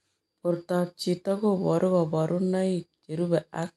Portoop chitoo kobaruu kabarunaik cherubei ak